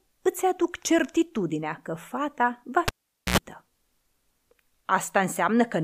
îți aduc certitudinea că fata va fi găsită. Asta înseamnă că